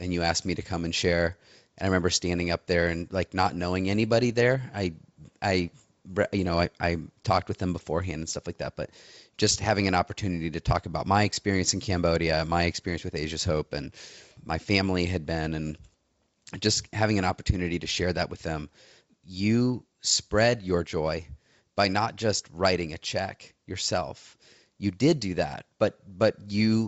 and you asked me to come and share. And I remember standing up there and like not knowing anybody there. I I you know, I, I, talked with them beforehand and stuff like that. But just having an opportunity to talk about my experience in Cambodia, my experience with Asia's Hope, and my family had been, and just having an opportunity to share that with them, you spread your joy by not just writing a check yourself. You did do that, but but you